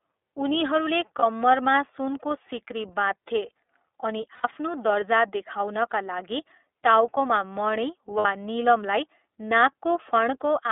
उनीहरूले कम्मरमा सुनको सिक्री बाँध्थे अनि आफ्नो दर्जा देखाउनका लागि टाउकोमा मणि वा नीलमलाई नागको फणको